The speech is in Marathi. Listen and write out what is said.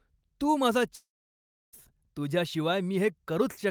तू माझा तुझ्याशिवाय मी हे करूच